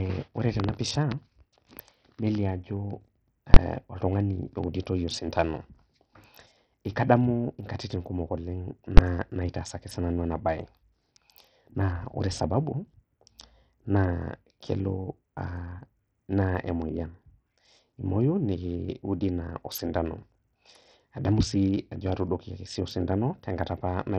Ore tenapisha neliobajo oltungani euditoi osindano, kadamu nkatitin kumok oleng naitaasakinanu enabae, ore sababu na kelo a na emoyian, nemoyu nikuudi osintano, adamu ajo ekiudi osintano tenkata apa